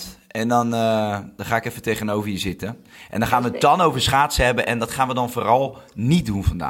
En dan, eh, dan ga ik even tegenover je zitten. En dan gaan we het dan over schaatsen hebben. En dat gaan we dan vooral niet doen vandaag.